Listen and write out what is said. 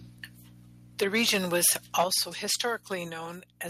The region was also historically known as